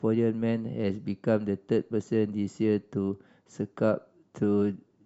Singaporean man has become the third person this year to succumb to